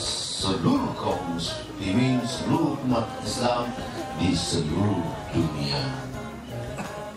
seluruh kaum muslimin, seluruh umat Islam di seluruh dunia